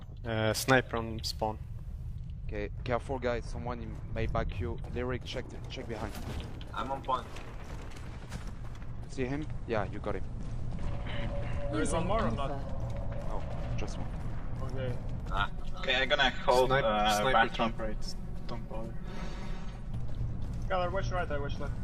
Uh, sniper on spawn. Okay, careful guys, someone may back you. Derek, check check behind. I'm on point. You see him? Yeah, you got him. There is one more or not? Oh, just one. Okay. Ah, okay, I'm gonna hold Snipe, uh, sniper bathroom. right. Don't bother. Galler, which right, I uh, wish left.